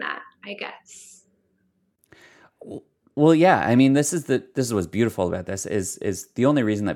that i guess well yeah i mean this is the this is what's beautiful about this is is the only reason that